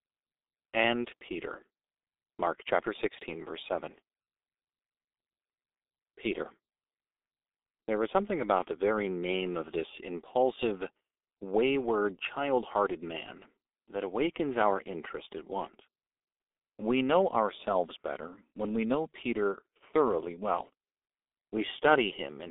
and Peter. Mark chapter 16, verse 7. Peter. There is something about the very name of this impulsive, wayward, child hearted man that awakens our interest at once. We know ourselves better when we know Peter thoroughly well. We study him and